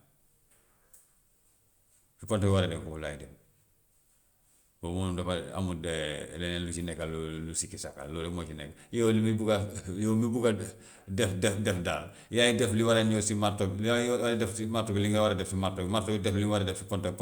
Su fa di war a dem foofu lay dem, foofu moom dafa amut leneen lu si nekka lu lu sikki-sakka loolu rek moo si nekk. Yow li bugga, yow mu bugga def def def daal yaay def li war a ñëw si marto bi, yaay yaay def si marto bi li nga war a def si marto bi, marto bi def li mu war a def si ponta bi,